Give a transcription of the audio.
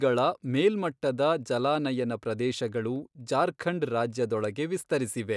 ಮೇಲ್ಮಟ್ಟದ ಜಲಾನಯನ ಪ್ರದೇಶಗಳು ಜಾರ್ಖಂಡ್ ರಾಜ್ಯದೊಳಗೆ ವಿಸ್ತರಿಸಿವೆ.